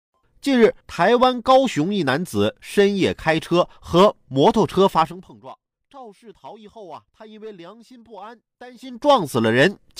近日，台湾高雄一男子深夜开车和摩托车发生碰撞，肇事逃逸后啊，他因为良心不安，担心撞死了人，